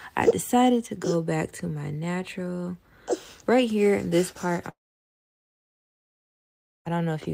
I decided to go back to my natural. Right here in this part, don't know if you